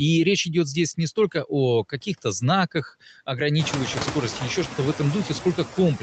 И речь идет здесь не столько о каких-то знаках, ограничивающих скорость или еще что-то в этом духе, сколько комплексно